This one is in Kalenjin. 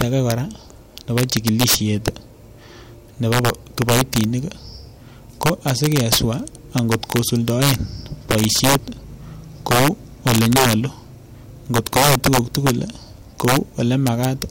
age kora nebo chigilisiet nebo kiboitinik ko asi keswa angot kosuldaen boisiet kou Ole nyolu angot koyoe tuguk tugul kou Ole Makat